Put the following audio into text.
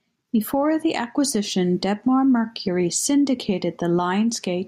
Before the acquisition, Debmar-Mercury syndicated the Lionsgate